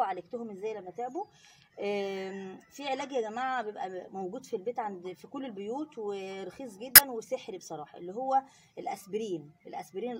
عالجتهم ازاي لما تعبوا آه، في علاج يا جماعه بيبقى موجود في البيت عند في كل البيوت ورخيص جدا وسحري بصراحه اللي هو الاسبرين الاسبرين